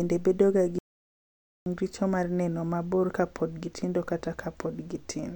bende bedoga gi (richo mar neno mabor) ka pod gitindo kata ka pod gitindo.